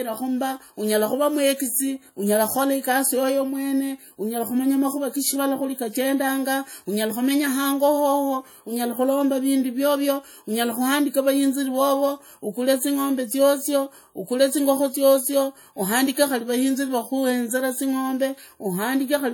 ku mba, unyala kuvaa mwegizii unyala mukolaa igasi, yoyo mwene, unyala kumanya makuva gishgishivala kuri gajendanga, unyala kumenya ango hoho nwene, unyala khulomba vindu vgovya unyala kuandika vainziri vovo, ugale zingombe zyozyo, ugule zingokoo zyozyo uhandike kari vainziri vanya kukuenzera zing’ombe, uhandika khandi